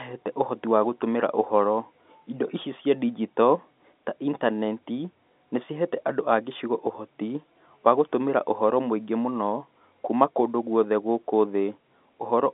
mahete ũhoti wa gũtũmĩra ũhoro. Indo ici cia ndijito ta intaneti, nĩ cihete andũ a gĩcigo ũhoti wa gũtũmĩra ũhoro mũingĩ mũno kuuma kũndũ gũothe gũkũ thĩĩ. Ũhoro